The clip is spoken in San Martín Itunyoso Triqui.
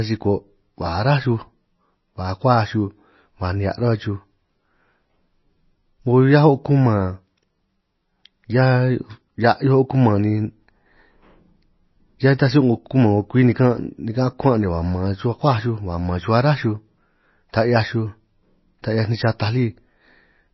nachiko' ba ará xuj ba akuaj xuj ba nihia' ruhua xuj, 'ngo hiaj o' kuman hiaj a'hioj o' kuman ni riñan nitaj si o' 'ngo kuman kwi nikan' nikan akuan' ni ka man xuj akuaj xuj ka' man xuj achrá xuj, ta 'hia xuj ta 'hiaj nej chataj lí